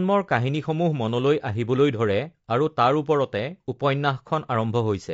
কাহিনীসমূহ মনলৈ আহিবলৈ ধৰে আৰু তাৰ ওপৰতে uhh উপন্যাসখন আৰম্ভ হৈছে